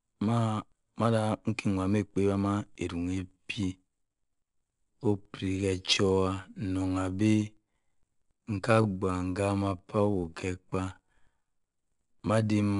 Maa mada iki nwọwa ma aromi apẹ opiri e echawa nronnang bi ma abyubha nkama pa awo ke ekpa madin